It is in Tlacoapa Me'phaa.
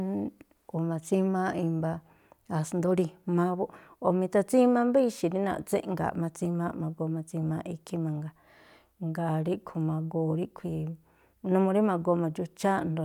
o̱ ma̱tsimaaꞌ i̱mba̱ a̱sndo̱o ri̱jma̱a buꞌ, o̱ mi̱tha̱tsima mbá ixi̱ rí náa̱ꞌ tséꞌnga̱a̱ꞌ ma̱tsimaaꞌ, ma̱goo ma̱tsimaaꞌ ikhí mangaa. Jngáa̱ ríꞌkhui̱ ma̱goo ríꞌkhui̱, numuu rí ma̱goo mi̱dxu̱ꞌchááꞌ a̱jndo̱o